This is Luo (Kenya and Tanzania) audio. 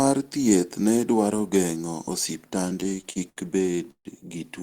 mar thieth ne dwaro geng'o osiptande kik bed gi